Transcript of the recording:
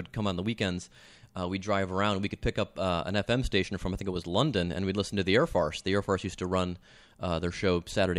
would come on the weekends, uh, we'd drive around. We could pick up uh, an FM station from, I think it was London, and we'd listen to the Air Farce. The Air Farce used to run uh, their show Saturday